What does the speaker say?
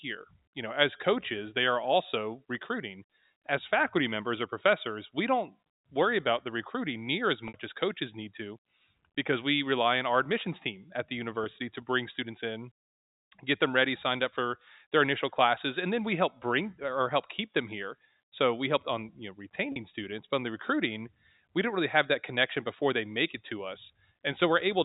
here. You know, as coaches, they are also recruiting. As faculty members or professors, we don't worry about the recruiting near as much as coaches need to because we rely on our admissions team at the university to bring students in get them ready signed up for their initial classes and then we help bring or help keep them here so we helped on you know retaining students but on the recruiting we don't really have that connection before they make it to us and so we're able